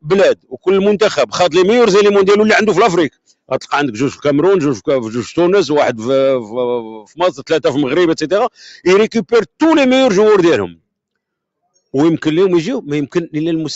بلاد وكل منتخب خاض لي ميور زيليمون ديالو اللي عنده في الافريك غتلقى عندك جوج في الكاميرون جوج في جوج في تونس واحد في, في, في مصر ثلاثه في المغرب اتسيتيرا يريكيبير تو لي ميور جوور ديالهم ويمكن لهم يجيو ما يمكن الا المستوى